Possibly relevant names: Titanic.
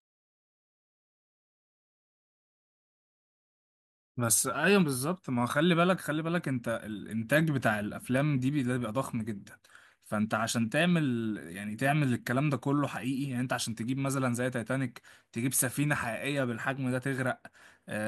بس ايوه بالظبط ما هو خلي بالك خلي بالك انت الانتاج بتاع الافلام دي بي- ده بيبقى ضخم جدا فانت عشان تعمل يعني تعمل الكلام ده كله حقيقي يعني انت عشان تجيب مثلا زي تايتانيك تجيب سفينة حقيقية بالحجم ده تغرق آه